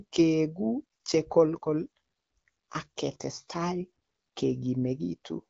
keegun che kolgol ak ketestai kegimegitu.